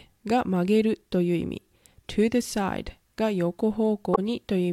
が曲げるという意味 to the side が横方向にという意